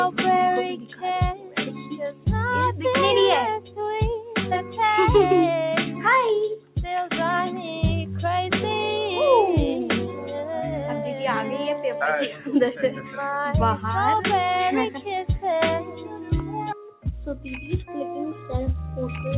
अंदर से बाहर